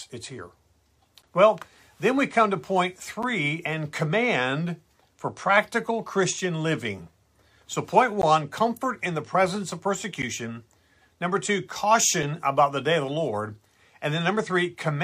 it's here. Well, then we come to point three and command for practical Christian living. So point one, comfort in the presence of persecution. Number two, caution about the day of the Lord. And then number three,